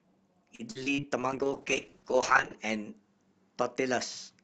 Idili Tamago Kake Gohan and Tortillas